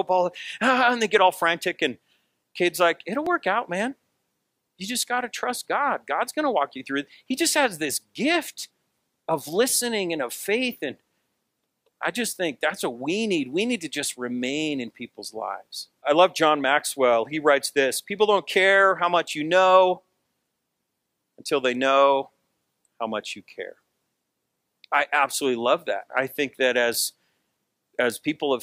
hope all, and they get all frantic. And kid's like, it'll work out, man. You just got to trust God. God's going to walk you through it. He just has this gift of listening and of faith and I just think that's what we need. We need to just remain in people's lives. I love John Maxwell. He writes this People don't care how much you know until they know how much you care. I absolutely love that. I think that as, as people of